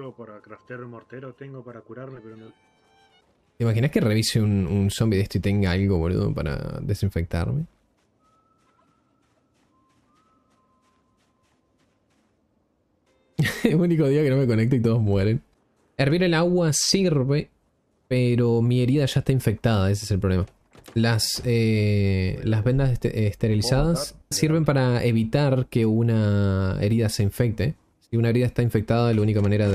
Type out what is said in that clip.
algo para craftear un mortero. Tengo para curarme, pero no. ¿Te imaginas que revise un, un zombie de esto y tenga algo, boludo, para desinfectarme? el único día que no me conecto y todos mueren. Hervir el agua sirve, pero mi herida ya está infectada, ese es el problema. Las, eh, las vendas este, esterilizadas sirven para evitar que una herida se infecte. Si una herida está infectada, la única manera